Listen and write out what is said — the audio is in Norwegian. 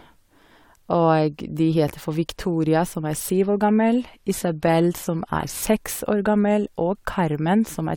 Og de heter for Victoria, som er syv år gammel, Isabell, som er seks år gammel, og Carmen, som er